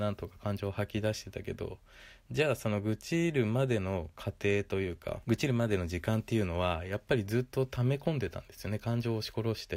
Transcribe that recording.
なんとか感情を吐き出してたけどじゃあその愚痴るまでの過程というか愚痴るまでの時間っていうのはやっぱりずっと溜め込んでたんですよね感情を押し殺して。